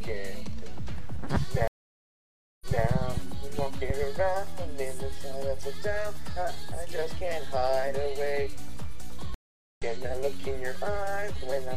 again. Now, won't walking around in the silence of doubt. I, I just can't hide away. can I look in your eyes when I